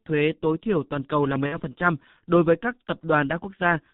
thuế tối thiểu toàn cầu là 15% đối với các tập đoàn đa quốc gia